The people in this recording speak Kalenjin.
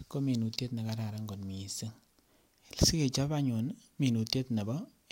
ko minutiet nekararan kot missing, sikechob anyun minutiet nebo